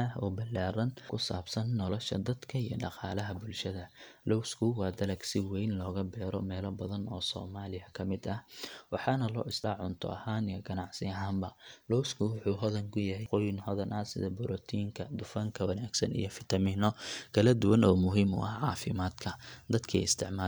ah oo ballaaran ku saabsan nolosha dadka iyo dhaqaalaha bulshada. Lowsku waa dalag si weyn looga beero meelo badan oo Soomaaliya ka mid ah, waxaana loo isticmaalaa cunto ahaan iyo ganacsi ahaanba. Lowsku wuxuu hodan ku yahay nafaqooyin badan sida borotiinka, dufanka wanaagsan, iyo fitamiino kala duwan oo muhiim u ah caafimaadka. Dadka isticmaala